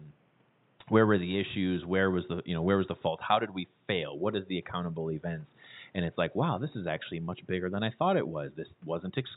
and where were the issues where was the you know where was the fault how did we fail what is the accountable events and it's like wow this is actually much bigger than i thought it was this wasn't